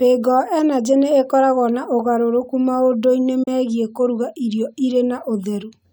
PayGo Energy nĩ ĩkoragwo na ũgarũrũku maũndũ-inĩ megiĩ kũruga irio irĩ na ũtheru.